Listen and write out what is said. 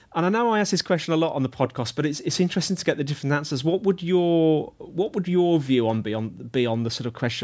And I know I ask this question a lot on the podcast, but it's it's interesting to get the different answers. What would your what would your view on be on be on the sort of question